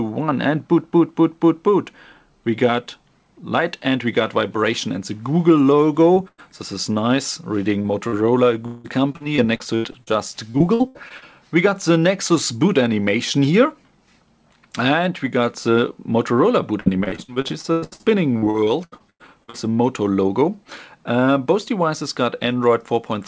1, and boot, boot, boot, boot, boot. We got light and we got vibration and the Google logo. This is nice, reading Motorola, Google company, and next to it just Google. We got the Nexus boot animation here. And we got the Motorola boot animation, which is a spinning world with the Moto logo. Uh, both devices got Android 4.3